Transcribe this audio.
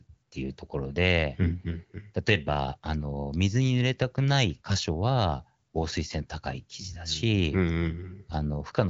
ていうところで、うんうんうん、例えばあの水に濡れたくない箇所は防水性の高い生地だし、うんうんうん、あの負荷の